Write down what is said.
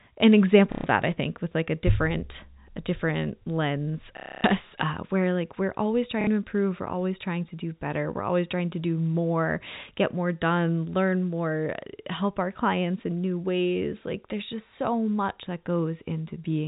an example of that I think with like a different a different lens, guess, uh, where like we're always trying to improve, we're always trying to do better, we're always trying to do more, get more done, learn more, help our clients in new ways. Like there's just so much that goes into being